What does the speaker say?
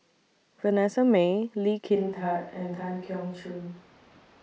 Vanessa Mae Lee Kin Tat and Tan Keong Choon